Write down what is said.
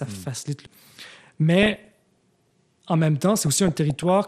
mm. facilite Mais en même temps, c'est aussi un territoire